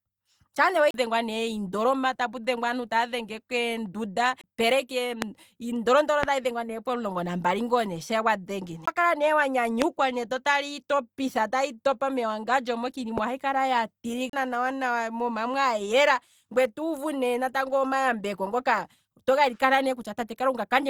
shaa ne wehi dhengwa ne iindoloma, tapu dhenga aantu taa dhenge keendunda, kiipeleki, iindolondolo tayi dhengwa ne pomulongo nambali mpo sha gwa dhenge ne, oho kala ne, oho kala wa nyanyukwa to tala iitopi tayi topa mewangandjo moka, iinima ohayi kala ya tiligana nawa nawa mooma mwa yela, ngwee tuvu ne omayambeko ngoka to galikana ne kutya tate kalunga kandje